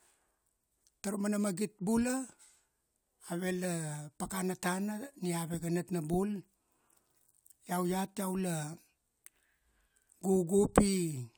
Tara mana magit bula avela pakana tana ni avega natnabul, iau iat iau la, gugu pi,